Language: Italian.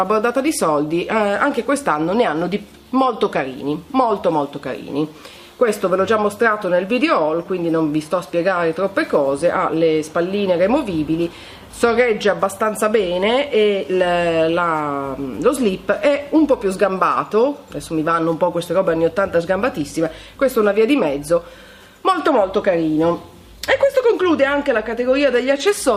bordata di soldi eh, anche quest'anno ne hanno di molto carini molto molto carini questo ve l'ho già mostrato nel video haul quindi non vi sto a spiegare troppe cose ha le spalline removibili sorregge abbastanza bene e la, la, lo slip è un po' più sgambato adesso mi vanno un po' queste robe anni 80 sgambatissime questa è una via di mezzo molto molto carino e questo conclude anche la categoria degli accessori,